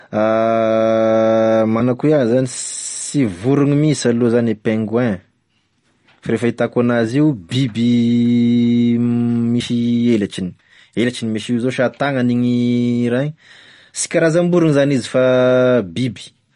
Magnano ako iaho zany, sy vorogny mihinsy aloa e pingouin, raha e fahitako enazy io biby misy elatriny, elatriny me sa io zao sa tagnany igny raha igny sy karazamborogny izany izy fa biby.